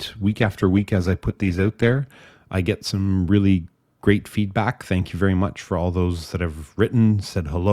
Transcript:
week after week, as I put these out there, I get some really great feedback. Thank you very much for all those that have written, said